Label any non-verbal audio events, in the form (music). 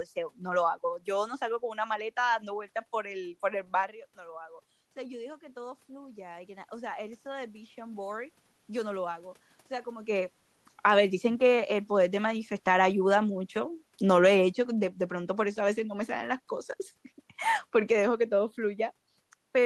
deseo, no lo hago. Yo no salgo con una maleta dando vueltas por el, por el barrio, no lo hago. O sea, yo digo que todo fluya y que nada, o sea, eso de vision board, yo no lo hago. O sea, como que, a ver, dicen que el poder de manifestar ayuda mucho, no lo he hecho, de, de pronto por eso a veces no me salen las cosas, (laughs) porque dejo que todo fluya,